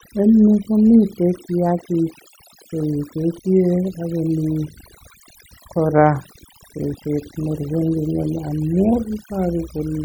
En iyeuu komiten kiakik cheu ng'echirek ak komii kora seset nerue en ngweny amun iboru kolee